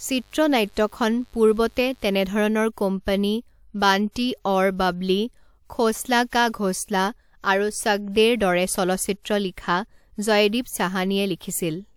চিত্ৰনাট্যখন পূৰ্বতে তেনেধৰণৰ কোম্পানী বাণ্টী ঔৰ বাবলি খ'ছলা কা ঘ'ছলা আৰু চক দে'ৰ দৰে চলচ্চিত্ৰ লিখা জয়দীপ চাহানীয়ে লিখিছিল